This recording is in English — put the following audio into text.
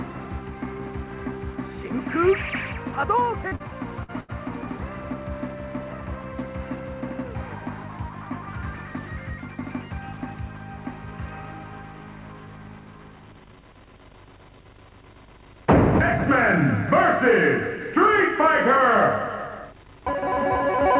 Shinku Hadouken! X-Men versus